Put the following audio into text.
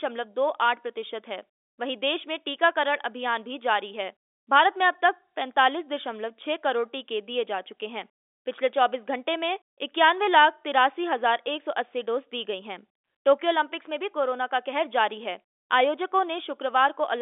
दशमलव दो आठ प्रतिशत है वहीं देश में टीकाकरण अभियान भी जारी है भारत में अब तक पैंतालीस दशमलव छह करोड़ टीके दिए जा चुके हैं पिछले 24 घंटे में इक्यानवे लाख तिरासी हजार एक सौ अस्सी डोज दी गई हैं टोक्यो ओलंपिक्स में भी कोरोना का कहर जारी है आयोजकों ने शुक्रवार को